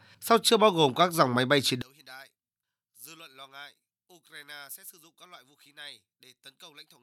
sau chưa bao gồm các dòng máy bay chiến đấu hiện đại. Dư luận lo ngại Ukraine sẽ sử dụng các loại vũ khí này để tấn công lãnh thổ